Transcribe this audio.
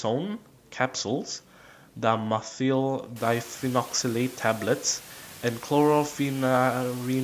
Capsules Dhamotil Diphenoxylate Tablets and Chlorpheniramine